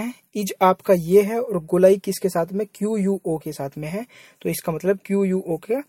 हैं इज आपका ये है और गोलाई किसके साथ में क्यू यू ओ के साथ में है तो इसका मतलब क्यू यू ओ का